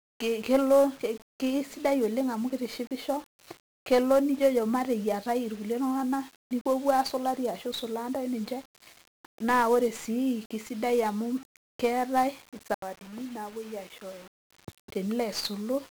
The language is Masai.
kesidai oleng' amu keteishipisho kelo nijojo mateyiatai kulie tunganak nipuopuo aasulari ashuu isulaa intae ninje. Naa ore sii kaisidai amu keetai isawadini naapoi aishooyo tenilo aisulu